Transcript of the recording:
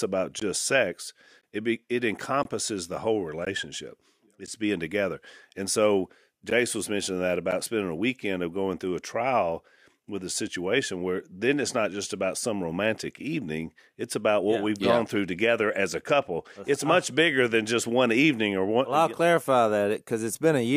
about just sex. It, be, it encompasses the whole relationship, it's being together. And so Jase was mentioning that about spending a weekend of going through a trial with a situation where then it's not just about some romantic evening it's about what yeah. we've yeah. gone through together as a couple That's it's much bigger than just one evening or one well, i'll clarify that because it's been a